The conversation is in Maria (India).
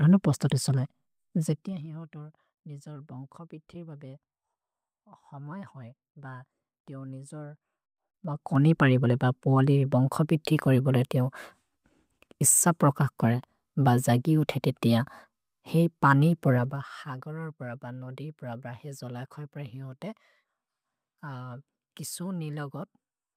पस्तते सलै। जे तिअ हि होतोर् निजोर् बोन्ग्ख पिथिर् बबे हमए होइ। भ तिओ निजोर्, ब कोनि परि बोले, ब पोलि बोन्ग्ख पिथिर् करि बोले तिओ इस प्रकक् करे। भ जगि उथेते तिअ। हि पनि पोर, ब हगरर् पोर, ब नोदि पोर, ब हे जोलय् खोय् पर हि होते। किसु निलोगत्